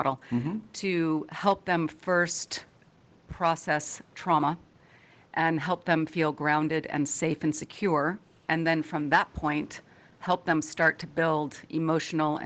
model mm-hmm. to help them first process trauma and help them feel grounded and safe and secure, and then from that point help them start to build emotional